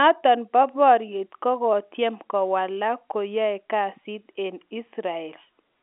Notok po poryet kokotyem kowalak kingwoe kasit eng Israel